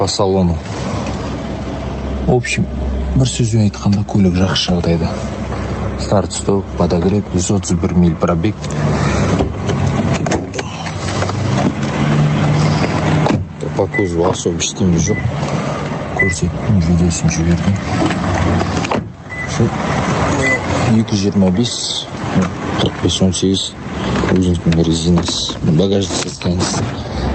по салону в общем бір сөзбен айтқанда көлік жақсы жағдайда старт стоп подогрев жүз отыз бір миль пробег по кузову особо ештеңе жоқ көрсеттім видеосын жібердім екі жиырма бес қырық бес он сегіз өзінікінің резинасы багажный состояниесі